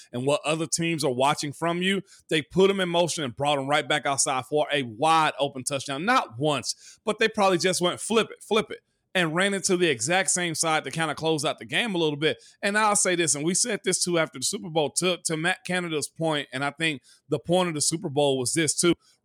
and what other teams are watching from you they put them in motion and brought them right back outside for a wide open touchdown not once but they probably just went flip it flip it and ran into the exact same side to kind of close out the game a little bit. And I'll say this, and we said this too after the Super Bowl, to, to Matt Canada's point, and I think the point of the Super Bowl was this too